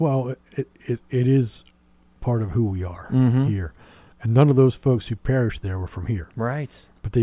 Well, it, it, it is part of who we are mm-hmm. here. And none of those folks who perished there were from here. Right. But they